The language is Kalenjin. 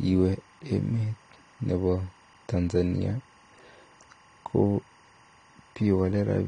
iwe emeetab